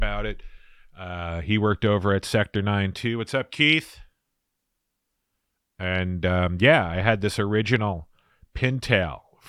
about it. Uh, he worked over at Sector 9 too. What's up, Keith? And um, yeah, I had this original pintail